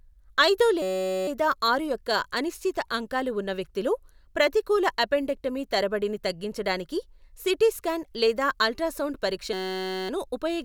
ఐదు లేదా ఆరు యొక్క అనిశ్చిత అంకాలు ఉన్న వ్యక్తిలో, ప్రతికూల అపెండెక్టమీ తరబడిని తగ్గించడానికి సిటీ స్కాన్ లేదా అల్ట్రాసౌండ్ పరీక్షను